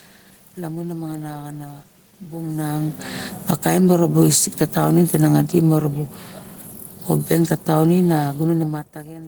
lamun na mangana bung mang ma kaim ibu kisik ka taon nim ka nangadi murubu kobeng ka taon bungim ke gunon e mataxen